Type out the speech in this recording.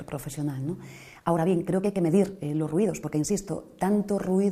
interprofesional. ¿no? Ahora bien, creo que hay que medir eh, los ruidos, porque, insisto, tanto ruido